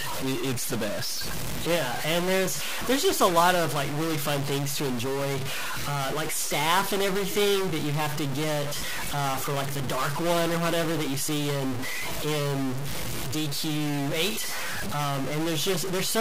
it, it's the best. Yeah, and there's there's just a lot of like really fun things to enjoy. Uh, like staff and everything that you have to get uh, for like the dark one or whatever that you see in in DQ8. Um, and there's just there's so